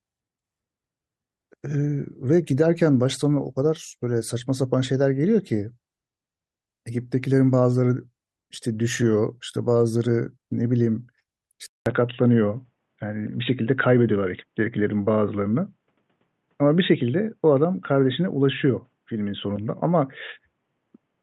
E, ve giderken baştan o kadar böyle saçma sapan şeyler geliyor ki Ekiptekilerin bazıları işte düşüyor, işte bazıları ne bileyim işte sakatlanıyor. Yani bir şekilde kaybediyorlar ekiptekilerin bazılarını. Ama bir şekilde o adam kardeşine ulaşıyor filmin sonunda. Ama